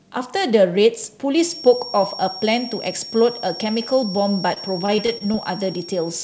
after the raids police spoke of a plan to explode a chemical bomb but provided no other details